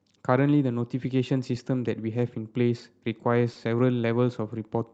currently the notification system that we have in place requires several levels of reporting